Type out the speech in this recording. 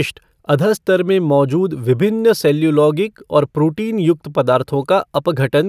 अधःस्तर में मौजूद विभिन्न सेल्युलोगिक और प्रोटीनयुक्त पदार्थों का अपघटन